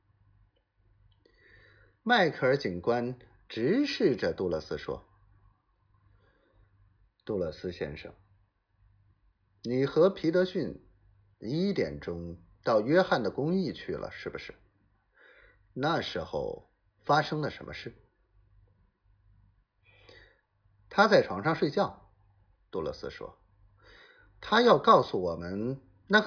迈克尔警官直视着杜勒斯说：“杜勒斯先生，你和皮德逊一点钟到约翰的公寓去了，是不是？那时候发生了什么事？”他在床上睡觉，杜勒斯说：“他要告诉我们那个